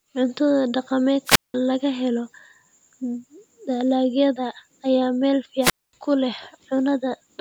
Cunto-dhaqameedka laga helo dalagyada ayaa meel fiican ku leh cunnada